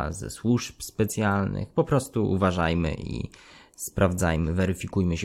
ze służb specjalnych, po prostu uważajmy i sprawdzajmy, weryfikujmy